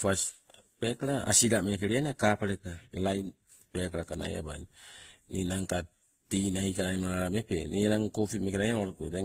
pekala asila meke lia kapaleka light peekalaka naiabainna, ninangka tea nai naimalala mepe, ni enang coffee meeke naimalawaluko teng